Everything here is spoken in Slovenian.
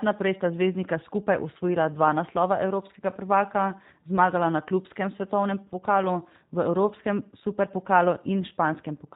naprej sta zvezdnika skupaj osvojila dva naslova evropskega prvaka, zmagala na klubskem svetovnem pokalu, v evropskem superpokalu in španskem